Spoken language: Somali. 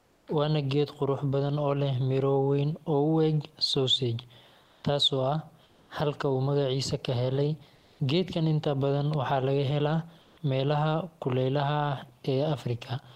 geedkaan inta badan waxaa laga helaa meelaha uu kuleelka kajiro